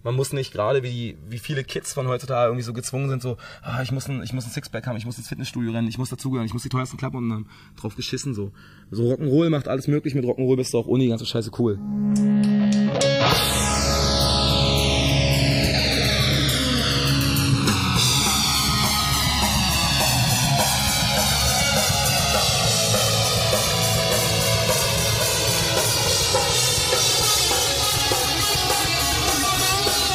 man muss nicht gerade wie wie viele Kids von heutzutage irgendwie so gezwungen sind, so, ah, ich muss ein, ich muss ein Sixpack haben, ich muss ins Fitnessstudio rennen, ich muss dazugehören, ich muss die teuersten Klappen haben, drauf geschissen so. So Rock'n'Roll macht alles möglich, mit Rock'n'Roll bist du auch ohne die ganze Scheiße cool.